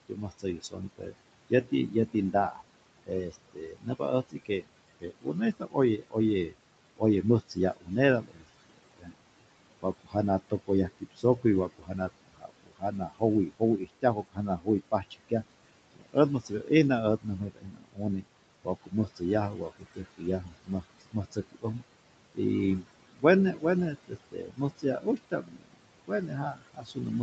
mäjtzäyu sone pe yäti yäti nta'ap, este nämpa äjtzi que que une'ista'p oye oye oye mäjtzäyaj uneta'p este en wa'ku jana tokoyaj kyi'psokyuy, wa'ku jana ja'ku jana jowi jowi ijtyaju, ja'ku jana jowi pajtzyäjkyaj, ät mäjtzäpya't'ijna, ät näjmayajpa't'ijna ä une wa'ku mäjtzäyaju, wa'ku täjkäyaju mäj mäjtzäkyu'ojmä y wene' wene' este mäjtzäya' usytya'p y wene ja ja sunä mäjtzäyaj